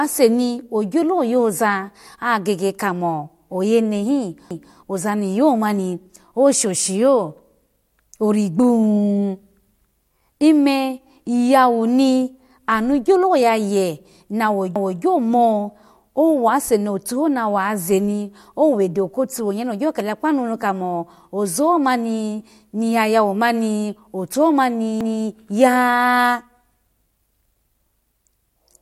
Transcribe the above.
ni ogyolo yoza oya geye ya ka mo oyene hin oza ni yo mani oshoshiyo origbo ime iyawu ni anu gyolo yaye na wo gyo mo owase na wo otu ho na wo ya zani owedo kotu wonye no gyolo kela kpanu ozuma ni niya yawu ma ni otuho maniya,